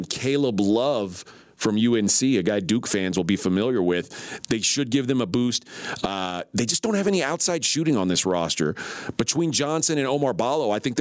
Caleb Love from UNC, a guy Duke fans will be familiar with. They should give them a boost. Uh, they just don't have any outside shooting on this roster. Between Johnson and Oumar Ballo, I think they're